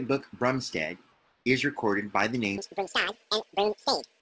book Brumstead is recorded by the names "Brumestade", and "Brunestade".